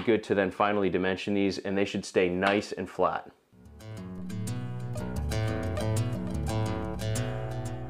good to then finally dimension these and they should stay nice and flat.